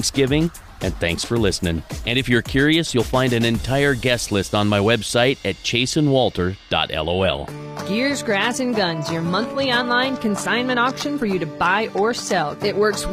Thanksgiving, and thanks for listening. And if you're curious, you'll find an entire guest list on my website at chaseandwalter.lol. Gears, Grass, and Guns, your monthly online consignment auction for you to buy or sell. It works